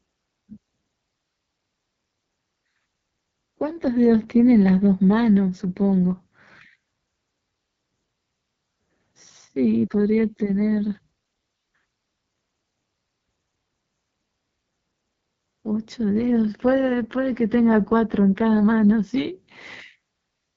¿cuántos dedos tienen las dos manos, supongo? Sí, podría tener ocho dedos. Puede, puede que tenga cuatro en cada mano, ¿sí?